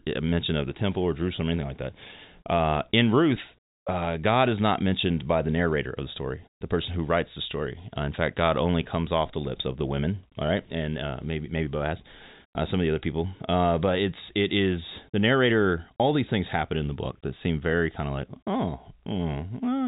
uh, mention of the temple or Jerusalem, or anything like that. Uh, in Ruth, uh, God is not mentioned by the narrator of the story, the person who writes the story. Uh, in fact, God only comes off the lips of the women, all right, and uh, maybe maybe Boaz, uh, some of the other people. but it's it is the narrator. All these things happen in the book that seem very kind of like oh, oh well,